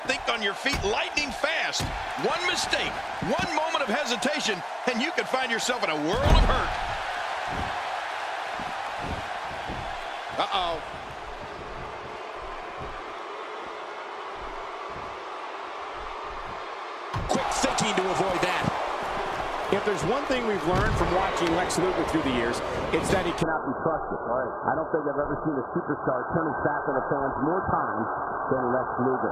think on your feet lightning fast. One mistake, one moment of hesitation, and you can find yourself in a world of hurt. Uh-oh. Quick thinking to avoid that. If there's one thing we've learned from watching Lex Luger through the years, it's that he cannot be trusted. Right. I don't think I've ever seen a superstar turn his back on the fans more times than Lex Luger.